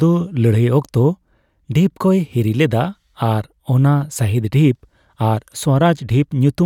ᱫᱚ ᱞᱟᱹᱲᱦᱟᱹᱭ ᱚᱠᱛᱚ ᱰᱷᱤᱯ ᱠᱚᱭ ᱦᱤᱨᱤ ᱞᱮᱫᱟ ᱟᱨ ᱚᱱᱟ ᱥᱚᱦᱤᱫᱼᱰᱷᱤᱯ ᱟᱨ ᱥᱣᱚᱨᱟᱡᱽᱼᱰᱷᱤᱯ ᱧᱩᱛᱩᱢ